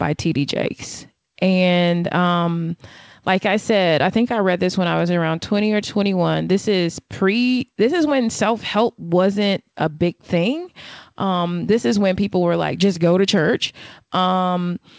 by T.D. Jakes. And um, like I said, I think I read this when I was around 20 or 21. This is pre, this is when self help wasn't a big thing. Um, this is when people were like, just go to church. Um,